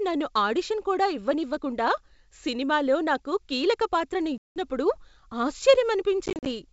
నన్ను ఆడిషన్ కూడా ఇవ్వనివ్వకుండా, సినిమాలో నాకు కీలక పాత్రను ఇచ్చినప్పుడు ఆశ్చర్యమనిపించింది.